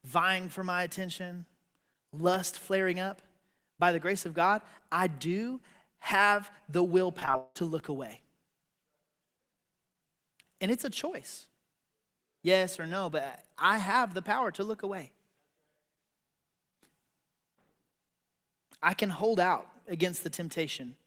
vying for my attention, lust flaring up, by the grace of God, I do have the willpower to look away. And it's a choice yes or no, but I have the power to look away. I can hold out against the temptation